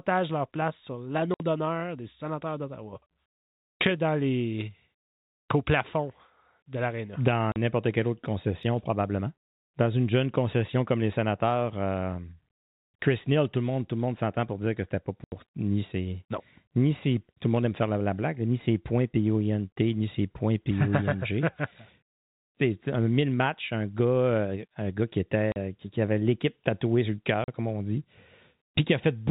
davantage leur place sur l'anneau d'honneur des sénateurs d'Ottawa que dans les qu'au plafond de l'aréna. Dans n'importe quelle autre concession, probablement. Dans une jeune concession comme les sénateurs, euh, Chris Neal, tout le monde, tout le monde s'entend pour dire que c'était pas pour ni ses. Non. Ni Tout le monde aime faire la, blague, ni ses points p o i ni ses points p o i n c'est un mille match un gars, euh, un gars qui était qui, qui avait l'équipe tatouée sur le cœur, comme on dit puis qui a fait